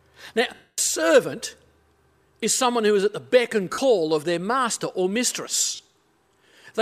Now, servant is someone who is at the beck and call of their master or mistress. They